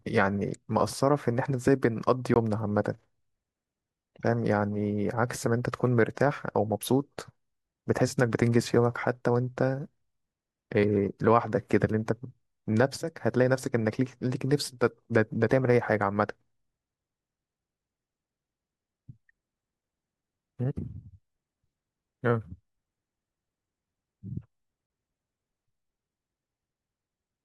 يعني مؤثرة في إن إحنا إزاي بنقضي يومنا عامة فاهم يعني عكس ما أنت تكون مرتاح أو مبسوط بتحس إنك بتنجز في يومك حتى وأنت إيه لوحدك كده اللي أنت نفسك هتلاقي نفسك إنك ليك, ليك نفس ده, ده, ده تعمل أي حاجة عامة م? آه.